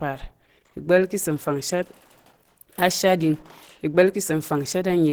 apar, ìgbá̱l ka̱ ìsəm fangshat ashatɗing, ìgbá̱l ka̱ ìsəm fangshat